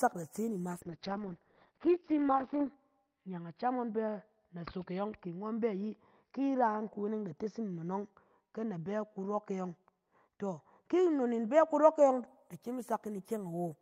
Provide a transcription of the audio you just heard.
sak da tse yin imaas na cam ngɔn. Ki tsi maas yin, nyan acam ngɔn bɛ nasok e yɔng, kɛ ngɔn bɛ ayi, ki i ra yin kuweneng, da tes yin nnon ɔng, fɛ na bɛ kurɔk e yɔng. Tɔ! Ki nnon yin bɛ kurɔk e yɔng, i da kyem i sak yin ikyɛng awo,